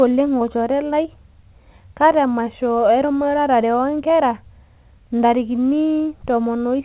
oleng' olchore lai ,aata emasho emuratare oongera ntarikini tomon